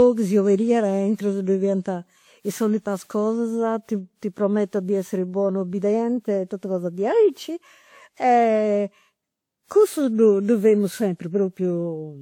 ou chi s'oberiat e aintru fiant is solitas cosas, ti prometto di esser buono ubbidiente, totus cosa diaici. Cussu ddu ddu femus sempri, propriu,